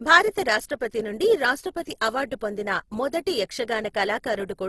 భారత రాష్ట్రపతి నుండి రాష్ట్రపతి అవార్డు పొందిన మొదటి యక్షగాన కళాకారుడు